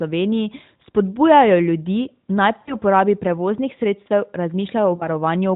Sloveniji spodbujajo ljudi, naj uporabi prevoznih sredstev razmišljajo varovanju